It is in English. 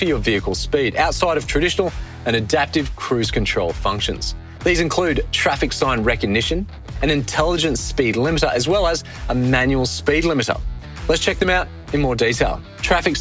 your vehicle's speed outside of traditional and adaptive cruise control functions. These include traffic sign recognition, an intelligent speed limiter, as well as a manual speed limiter. Let's check them out in more detail. Traffic